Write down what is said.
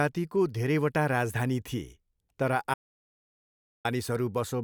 जनजातिको धेरैवटा राजधानी थिए, तर मानिसहरू